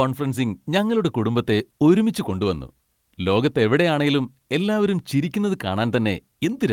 conferencing ഞങ്ങളുടെ കുടുംബത്തെ ഒരുമിച്ച് കൊണ്ടുവന്നു, ലോകത്തെവിടെ ആണേലും എല്ലാരും ചിരിക്കുന്നത് കാണാൻ തന്നെ എന്ത്